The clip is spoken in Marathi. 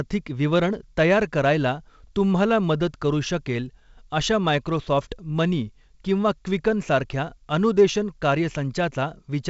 आर्थिक विवरण तयार करायला तुम्हाला मदत करू शकेल अशा मायक्रोसॉफ्ट मनी किंवा क्वीकन सारख्या अनुदेशन कार्यसंचाचा विचार